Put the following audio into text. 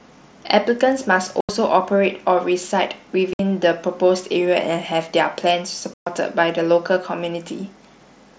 applicants must also operate or reside within the proposed area and have their plans supported by the local community